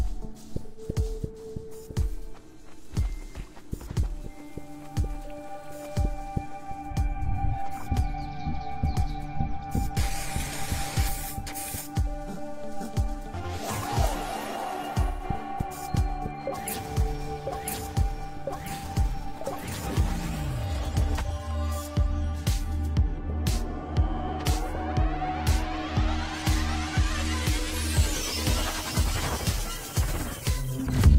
you.